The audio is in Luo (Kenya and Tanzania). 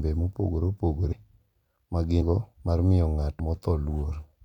mopogore opogore ma gin-go mar miyo ng’at motho luor .